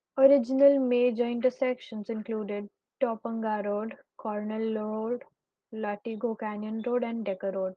Original major intersections included Topanga Road, Cornell Road, Latigo Canyon Road, and Decker Road.